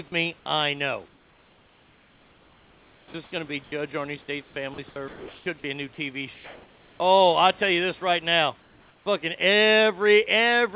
me, I know. Is this going to be Judge Arnie State's Family Service? Should be a new TV show. Oh, I'll tell you this right now. Fucking every every